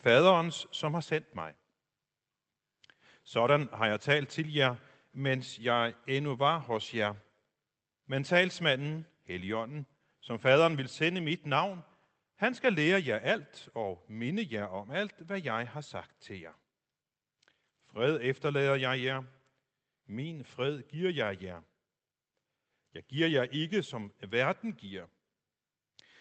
faderens, som har sendt mig. Sådan har jeg talt til jer, mens jeg endnu var hos jer. Men talsmanden, Helligånden, som faderen vil sende mit navn, han skal lære jer alt og minde jer om alt, hvad jeg har sagt til jer. Fred efterlader jeg jer. Min fred giver jeg jer. Jeg giver jer ikke, som verden giver.